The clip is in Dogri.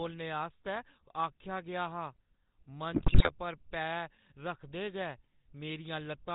बोलने आस्तै आखेआ गेआ हा। मंचै पर पैर रखदे गै मेरियां लत्तां